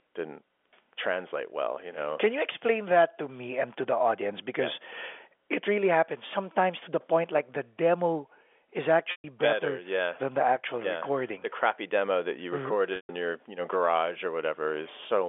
didn't translate well, you know. Can you explain that to me and to the audience because yeah. it really happens sometimes to the point like the demo is actually better, better yeah. than the actual yeah. recording. The crappy demo that you mm-hmm. recorded in your you know garage or whatever is so